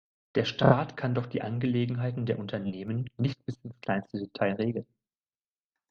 Der Staat kann doch die Angelegenheiten der Unternehmen nicht bis ins kleinste Detail regeln.